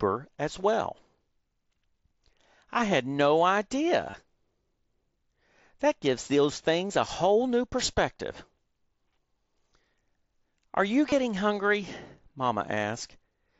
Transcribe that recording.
as well. I had no idea. That gives those things a whole new perspective. Are you getting hungry? Mamma asked.